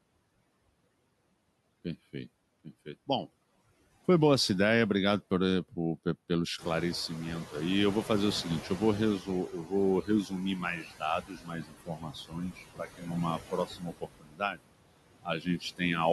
perfeito, perfeito. Bom, Foi boa essa ideia, obrigado por- eh, por- pe- pelo esclarecimento aí. Eu vou fazer o seguinte, eu vou, resu- eu vou resumir mais dados, mais informações, para que numa próxima oportunidade a gente tenha